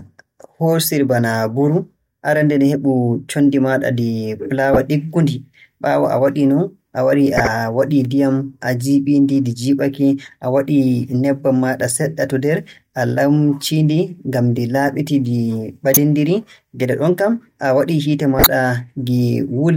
hoosir bana mburu. Arannde ni heɓu conndi maaɗa ndi fulaawa ɗiggundi, ɓaawo a waɗii non, a warii a waɗii ndiyam a jiiɓii-ndi ndi jiiɓake. A waɗii nebbam maaɗa seɗɗa to nder, a lamcii-ndi ngam ndi laaɓitii, ndi ɓadinndirii. Gila ɗon kam, a waɗii hiite maaɗa, nge wulii,